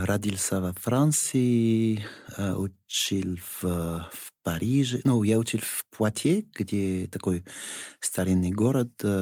родился во Франции, а, учил в, в Париже. Ну, я учил в Пуатье, где такой старинный город, э,